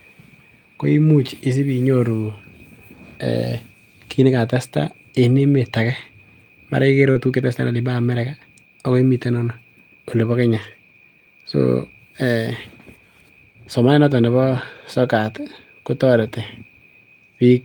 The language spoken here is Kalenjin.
koimuch isip inyoru kit nekatestaa en emet ake mara iker ot tuguk chetesetaa en Amerika ako imiten ano olibo Kenya so somanet noton nibo sokat ih kotoreti biik